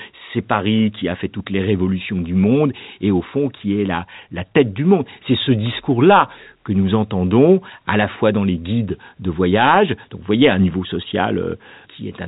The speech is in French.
C'est Paris qui a fait toutes les révolutions du monde et au fond qui est la, la tête du monde. C'est ce discours-là que nous entendons à la fois dans les guides de voyage, donc vous voyez un niveau social euh, qui est un